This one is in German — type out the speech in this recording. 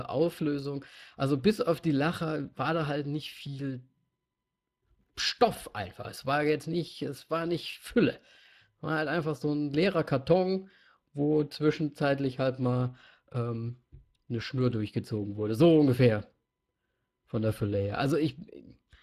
Auflösung. Also bis auf die Lacher war da halt nicht viel Stoff einfach. Es war jetzt nicht, es war nicht Fülle. War halt einfach so ein leerer Karton, wo zwischenzeitlich halt mal ähm, eine Schnur durchgezogen wurde. So ungefähr. Von der Fülle her. Also ich,